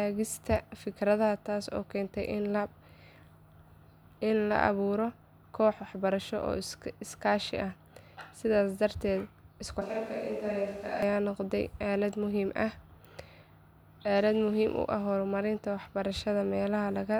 fikradaha, taas oo keentay in la abuuro kooxo waxbarasho oo iskaashi ah. Sidaas darteed isku xirka internetka ayaa noqday aalad muhiim u ah horumarinta waxbarashada meelaha laga